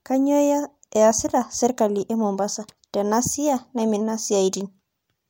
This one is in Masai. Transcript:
kanyoo iasita serkali emombasa tena sia naimina siatini